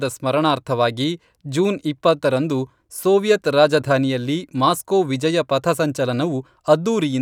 ಸ್ಮರಣಾರ್ಥವಾಗಿ June ಇಪ್ಪತ್ತರಂದು, Soviet ರಾಜಧಾನಿಯಲ್ಲಿ Moscow ವಿಜಯ ಪಥ ಸಂಚಲನವು ಅದ್ದೂರಿಯಿಂದ